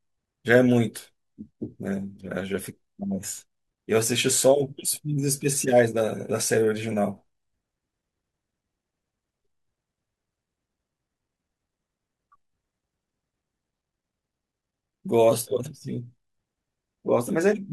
já é muito, né? Já, já fica mais. Eu assisti só alguns filmes especiais da, da série original. Gosto, assim. Gosto, mas é bem